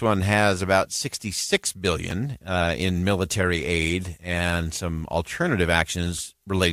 one has about 66 billion uh, in military aid and some alternative actions relating